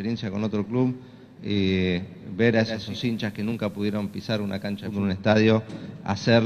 experiencia con otro club, ver a esos hinchas que nunca pudieron pisar una cancha de fútbol, en un estadio, hacerlo